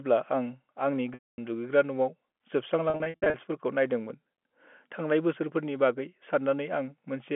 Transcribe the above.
जेब्ला आं आंनि दुगैग्रा न'आव जोबस्रालांनाय टाइल्सफोरखौ नायदोंमोन, थांनाय बोसोरफोरनि बागै सान्नानै आं मोनसे